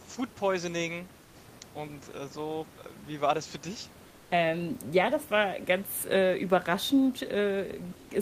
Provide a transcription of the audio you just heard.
Food Poisoning und äh, so. Äh, wie war das für dich? Ähm, ja, das war ganz äh, überraschend. Äh, ist